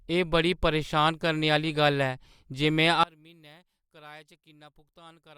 एह् बड़ी परेशान करने आह्‌ली गल्ल ऐ जे में हर म्हीनै कराए च किन्ना भुगतान करा